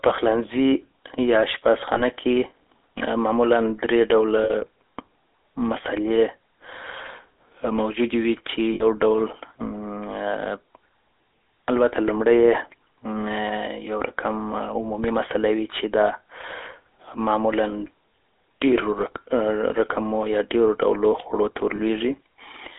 پخلنځی یا اشپزخانه کی معمولا دری ډوله مسلی موجودی وی چی یو ډول یی البته لومړی یی ایی یو رقم عمومی مسله وی چی معمولا ډیرو رقمو یا ډیرو ډولو خوړو ته ور لویږی.